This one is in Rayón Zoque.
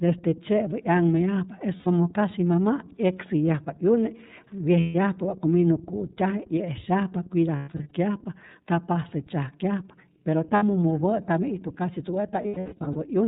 desde tzye'pä 'yanmayajpa, es como kasyi mama' 'yeksäyajpa 'yune, wyejyajpa wa'ku minu ku'tyaje', 'ye'syajpa, cuidatzäjkyajpa, ta pase tzyäjkyajpa, pero nta mumupä' tambien ijtu kasyi tzu'we' nta 'yespapa' 'yune,